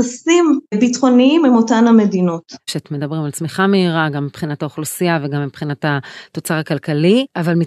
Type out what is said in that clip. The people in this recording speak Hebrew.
יחסים ביטחוניים עם אותן המדינות. מתבקשת, מדברים על צמיחה מהירה, גם מבחינת האוכלוסייה וגם מבחינת התוצר הכלכלי, אבל